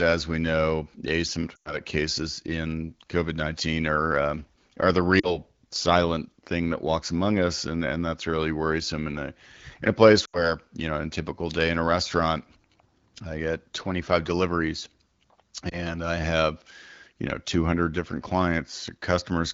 as we know, asymptomatic cases in COVID 19 are, um, are the real silent thing that walks among us. And, and that's really worrisome in a, in a place you know, in a typical day in a restaurant, I get 25 deliveries and I have you know 200 different clients, customers